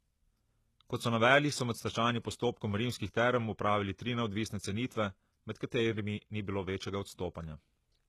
Kot so navedli, so med stečajnim postopkom Rimskih term opravili tri neodvisne cenitve, med katerimi ni bilo večjega odstopanja.